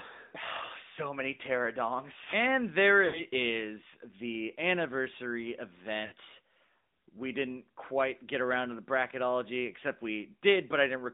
Oh, so many pterodongs. And there it is, the anniversary event. We didn't quite get around to the bracketology, except we did, but I didn't